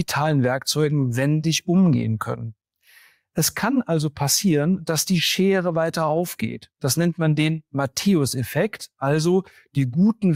digitalen Werkzeugen wendig umgehen können. Es kann also passieren, dass die Schere weiter aufgeht. Das nennt man den Matthäus-Effekt, also die Guten